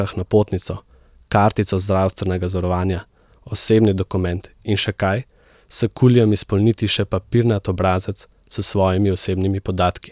napotnico, kartico zdravstvenega zavarovanja, osebni dokument in še kaj, s kulijem izpolniti še papirnat obrazec s svojimi osebnimi podatki.